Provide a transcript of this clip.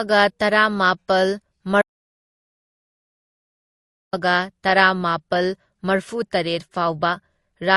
ꯑꯃꯒ ꯇꯔꯥꯃꯥꯄꯜ ꯑꯃꯒ ꯇꯔꯥꯃꯥꯄꯜ ꯃꯔꯐꯨꯇꯔꯦꯠ ꯐꯥꯎꯕ